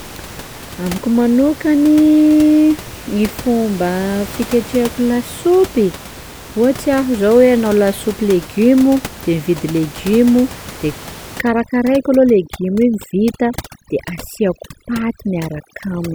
Amiko manokany gny fomba fiketrehako lasopy: ohatsy aho zao hoe hanao lasopy legiomo de mividy legiomo de karakaraiko aloha legiomo io ho vita de asiko paty miaraka aminy.